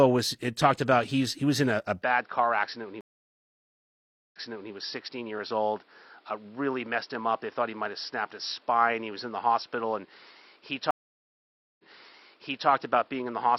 was it talked about he's he was in a, a bad car accident when he was 16 years old, uh, really messed him up. They thought he might have snapped his spine. He was in the hospital and he talked about being in the